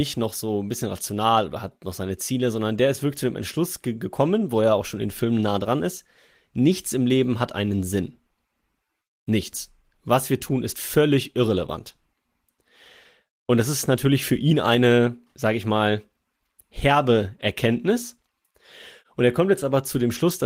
nicht noch so ein bisschen rational oder hat noch seine Ziele, sondern der ist wirklich zu dem Entschluss ge gekommen, wo er auch schon in Filmen nah dran ist. Nichts im Leben hat einen Sinn. Nichts. Was wir tun, ist völlig irrelevant. Und das ist natürlich für ihn eine, sag ich mal, herbe Erkenntnis. Und er kommt jetzt aber zu dem Schluss,